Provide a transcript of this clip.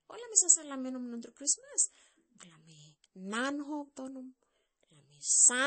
Alam e sasala menum non tru christmas alam e nan hobto num. alam esani